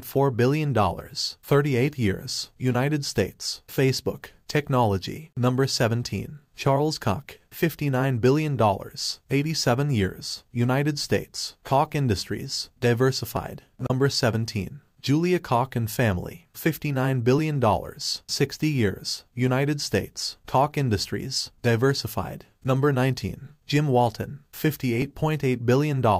billion. 38 years. United States. Facebook. Technology. Number 17. Charles Koch, $59 billion, 87 years, United States. Koch Industries, diversified. Number 17. Julia Koch and Family, $59 billion, 60 years, United States. Koch Industries, diversified. Number 19. Jim Walton, $58.8 billion,